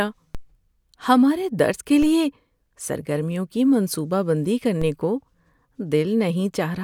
ہمارے درس کے لیے سرگرمیوں کی منصوبہ بندی کرنے کو دل نہیں چاہ